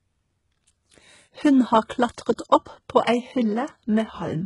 Hun har klatret opp på ei hylle med halm.